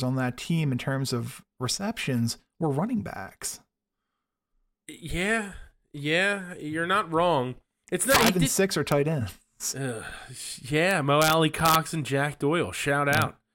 on that team in terms of receptions were running backs. Yeah. Yeah. You're not wrong. It's not, Five and did, six are tight ends. Uh, yeah. Mo Alie-Cox and Jack Doyle. Shout out.